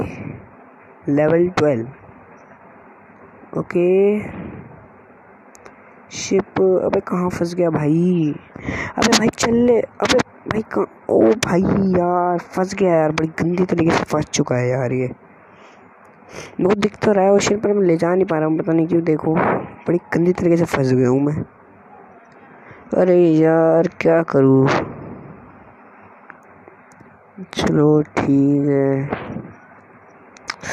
level twelve okay ship अबे कहाँ फंस गया भाई अबे भाई चल ले अबे भाई कहाँ ओ भाई यार फंस गया यार बड़ी गंदी तरीके से फंस चुका है यार ये बहुत दिख तो रहा है ओशन पर मैं ले जा नहीं पा रहा हूँ पता नहीं क्यों देखो बड़ी गंदी तरीके से फंस गया हूँ मैं अरे यार क्या करूँ चलो ठीक है